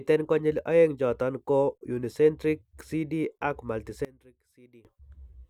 Miten konyil oeng' choton ko Unicentric CD ak multicentric CD